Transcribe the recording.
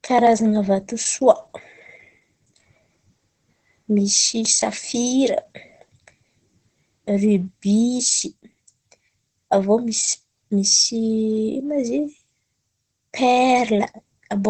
Karazan̈a vatosoa: misy safira, ribisy, avy iô misy misy ino mà izy in̈y? Perla, abôkà